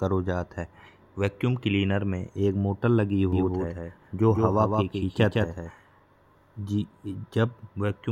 करो जात है। वैक्क्यूम क्लीनर में एक मोटर लगी होत है जो हवा के खीचत है। जब हम वैक्क्यूम